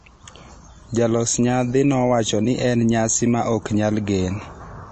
jolos nyasi no wacho ni en nyasi ma ok nyal gen